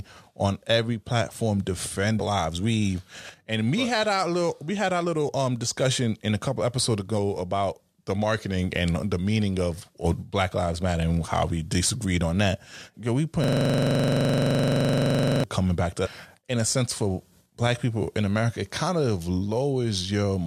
on every platform defending Lives. We and we had our little we had our little um discussion in a couple episodes ago about the marketing and the meaning of Black Lives Matter and how we disagreed on that. yo, we putting coming back to in a sense, for black people in America, it kind of lowers your